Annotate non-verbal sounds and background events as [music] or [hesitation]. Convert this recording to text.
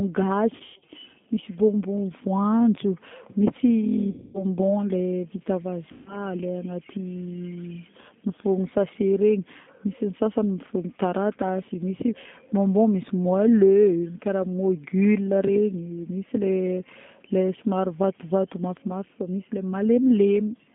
gasy, misy bonbon voanjo, misy yy bonbon le vita vazaha le agnaty. [hesitation] mifôgno sase regny, misy mifôgno taratasy, misy bonbon misy moileux karaha mogule regny. misy le le somary vatovato mafimafy fa misy le malemilemy